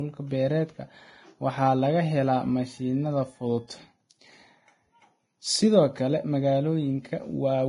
dhul-beereedka, waxaa laga helaa mashiinnadaas si fudud. Sidoo kale, magaalooyinka waa